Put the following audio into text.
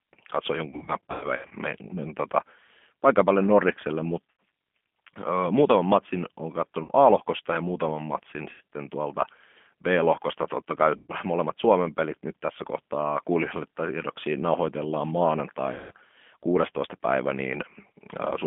katsoa jonkun hyvän päivän ja men, men tota, paikan päälle Norrikselle, mutta ö, muutaman matsin on kattonut A-lohkosta ja muutaman matsin sitten tuolta B-lohkosta. Totta kai molemmat Suomen pelit nyt tässä kohtaa kuulijoille tiedoksi nauhoitellaan maanantaina 16. päivä, niin